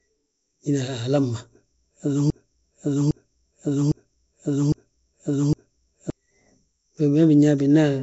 hina alam ma, anan We wi ma binyaa, bina yaa: